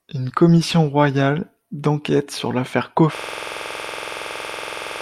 Une Commission royale d'enquête sur l'affaire Coffin